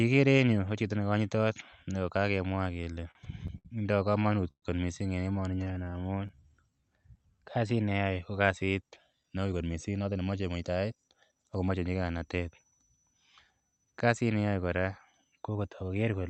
igere en ireyu ko Chito nekanyitenot akokakemwaa Kole tinye kamanut kot missing en emoni nyon amun kasit neyoe ko kasit Neu kot mising neyache komae mutyaet akomache nyikainatet kasit neyae koraa koyache Koger